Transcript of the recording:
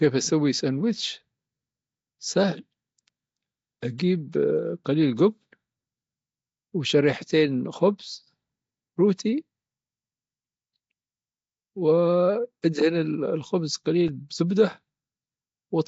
كيف أسوي سندويتش؟ سهل، أجيب قليل جبن وشرحتين خبز روتي وإدهن الخبز قليل بزبدة